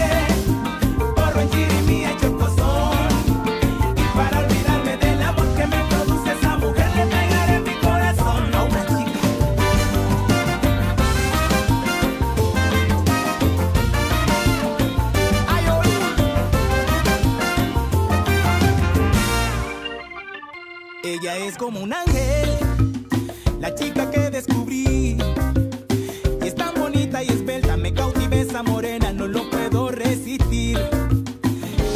como un ángel, la chica que descubrí. Y es tan bonita y esbelta, me cautive esa morena, no lo puedo resistir.